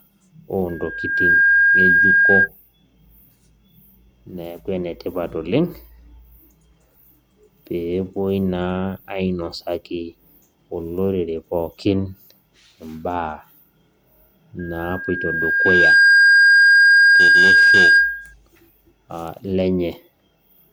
oontokitin ng'ejuko neeku enetipat oleng peepuoi naa ainasaki olorere imbaa naapuoito dukuya tolosho lenye